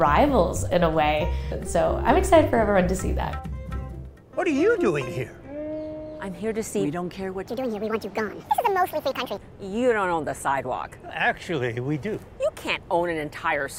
rivals in a way. So I'm excited for everyone to see that. What are you doing here? I'm here to see. We don't care what you're doing here. We want you gone. This is a mostly free country. You don't own the sidewalk. Actually, we do. You can't own an entire